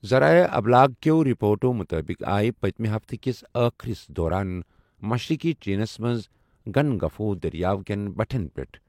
زرایعہ اِبلاغ كیو رپوٹو مٗتٲبِق آیہ پتِمہِ ہفتہ كِس ٲخرس دوران ، مشرقی چینس منز گنگفوٗ دریاو كین بٹھین پیٹھ